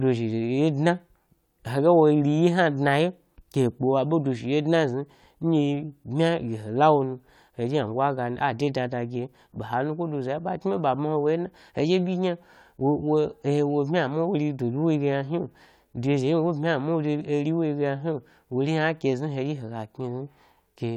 zhi ye dna hega wo ri ɗye hna dna ye ke he kpe wo a ɓe dozhi ye dna’ zni nɗye yiɓmya gi he lawo nu he dye ynangu-agani ade dada gi yen ɓe ha nuko za ɗye ɓa chni ɓe ɓa bma he wo ye dna, he ɗye ɓyi gyna wowo e wo ɓmya amma wori dodo wo yige yna hni’o, dede hni wo ɓmyan amna wo re, eri wori hna ke zni hedye hega kni hna, ke